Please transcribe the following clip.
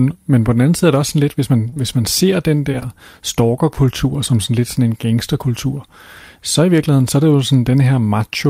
men på den anden side er det også sådan lidt, hvis man, hvis man ser den der stalkerkultur som sådan lidt sådan en gangsterkultur, så i virkeligheden, så er det jo sådan den her macho,